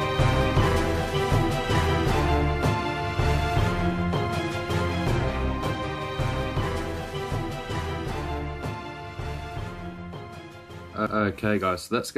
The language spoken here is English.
Okay guys, so let's get